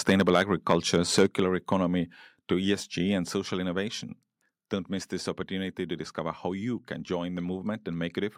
sustainable agriculture, circular economy, to ESG and social innovation. Don't miss this opportunity to discover how you can join the movement and make a